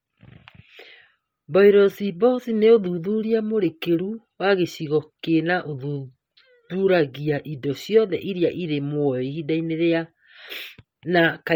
BioBlitz nĩ ũthuthuria mũrikĩru wa gĩcigo kĩna na ũthuthuragia indo ciothe iria irĩ muoyo ihinda-inĩ rĩna,